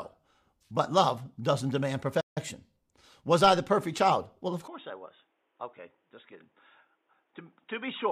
But love doesn't demand perfection. Was I the perfect child? Well, of course I was. Okay, just kidding. To, to be sure,